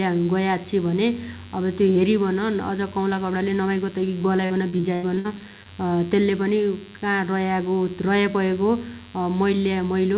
गया आच्छि भने त्यो हेरिबन अज कौला कपडाले नमाइगो तैगी गलाइबन भिजाइबन तेल्ले पनि का रयागो रय पयगो मैल्ल्या मैलो